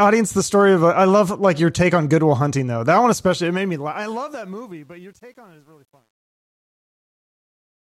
audience the story of. Uh, I love like your take on Good Will Hunting though. That one especially it made me. laugh. I love that movie, but your take on it is really funny.